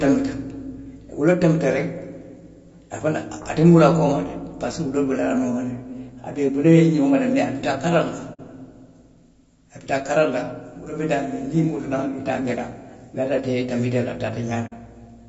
tanbita, wuloolu tanbita rek a fanaŋ a te muruu la a kooma de pasiko wuloolu be bula la a nooma le a be bula i nooma le mee a bi taa kara la, a bi taa kara la wuloolu be daamiŋ niŋ i muruuta naŋ i te a je la wo ye a tara a tanbita i la, a taata ñaato.